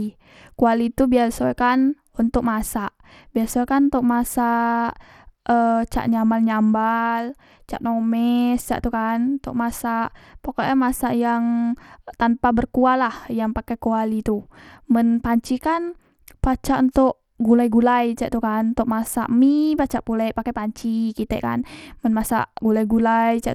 kuali tu biasoe kan ontok masak biasoe kan ontok masak e cak nyambal nyambal cak nomes cak tu kan tok masak pokoke masak yang tanpa berkuah lah yang pake kuali tu men panci kan pacak ntok gulai gulai cak tu kan ntok masak mie pacak pulek pake panci kitek kan men masak gulai gulai cak